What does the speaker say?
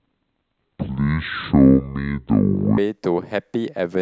please show me the way to Happy Avenue